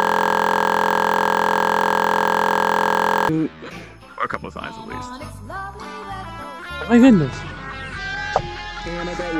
my goodness.